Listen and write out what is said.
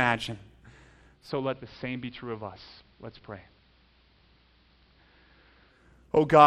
imagine. So let the same be true of us. Let's pray. Oh God